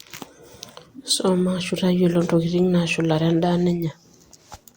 soma aashu tayiolo intokitin naashulare endaa ninya